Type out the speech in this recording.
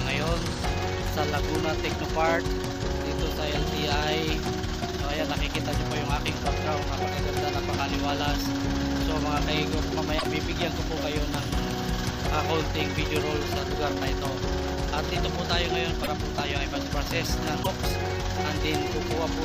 ngayon sa Laguna Technopark, dito sa LTI. So ayan, nakikita niyo po yung aking background, napakaganda, napakaliwalas. So mga kaigong, mamaya bibigyan ko po kayo ng uh, konting video roll sa lugar na ito. At dito po tayo ngayon para po tayo ay mag-process ng docs and then kukuha po